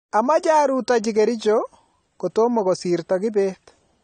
Amache arutochi Kericho kotomo kosirto Kibet